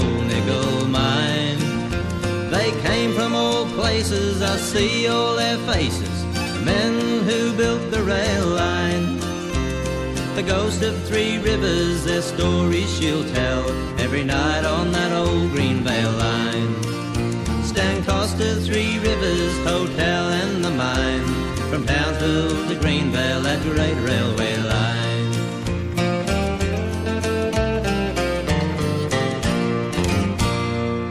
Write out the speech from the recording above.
old nickel mine. They came from old places, I see all their faces, men who built the rail line. The ghost of three rivers, their stories she'll tell every night on that old Greenvale line. Stan Coster, Three Rivers, Hotel and the Mine. From town to Greenvale, that's the great railway line.